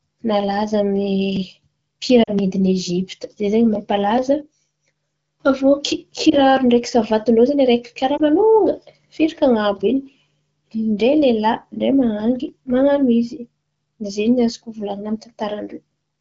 nalaza amy ny pieramidy ny Ezipity zen̈y zen̈y nampalaza. Avô ki- kiraro ndreky savaty ndrô zen̈y karà manongafiraka an̈ambo in̈y. Indray lelahy, ndray man̈angy man̈ano izy zen̈y ny azoko volan̈iny amin-tantara ndrô.